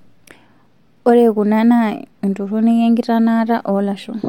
Ore kuna naa entoronik enkitanaata oolashoo;